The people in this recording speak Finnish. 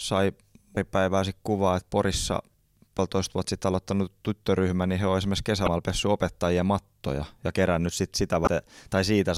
sai pari päivää sitten kuvaa, että Porissa puolitoista vuotta sitten aloittanut tyttöryhmä, niin he on esimerkiksi kesälomalla pessut opettajia mattoja ja kerännyt sit sitä varten, tai siitä